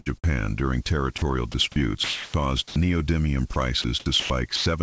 Japan during territorial disputes caused neodymium prices to spike